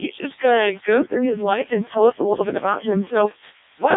she's just going to go through his life and tell us a little bit about him. So, why don't